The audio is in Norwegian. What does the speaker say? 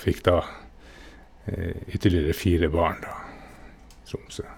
fikk da ytterligere fire barn, da, i Tromsø.